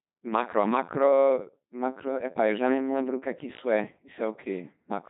Macro, macro, macro. Epá, eu já nem me lembro o que é que isso é. Isso é o quê?